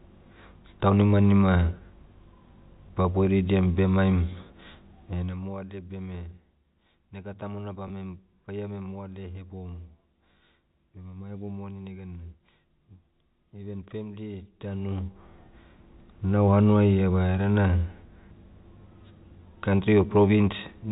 taunimanima, ba boiridiam bemaim, ena moale beme, nega tamona bame- baiame moale heboum. Bema maiegu moni neganai, even femli danu, nao hanuai iava edena, kantri o province,